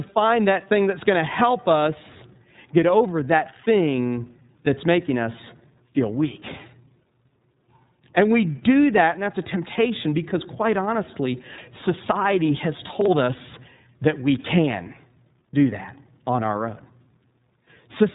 find that thing that's going to help us get over that thing that's making us feel weak. And we do that, and that's a temptation because, quite honestly, society has told us that we can do that on our own.